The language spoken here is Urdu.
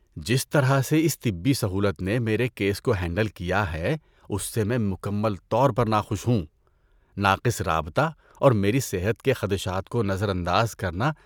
جس طرح سے اس طبی سہولت نے میرے کیس کو ہینڈل کیا ہے اس سے میں مکمل طور پر ناخوش ہوں۔ ناقص رابطہ اور میری صحت کے خدشات کو نظر انداز کرنا